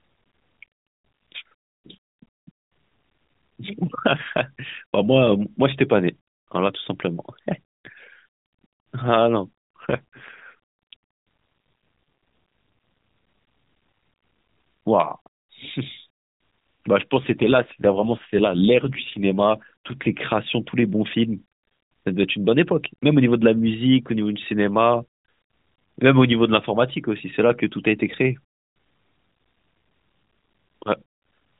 Bah moi, euh, moi, j'étais pas né. Voilà, tout simplement. Ah non. Waouh. Bah, je pense que c'était là, c'était vraiment c'était là l'ère du cinéma, toutes les créations, tous les bons films. Ça doit être une bonne époque. Même au niveau de la musique, au niveau du cinéma, même au niveau de l'informatique aussi. C'est là que tout a été créé. Ouais.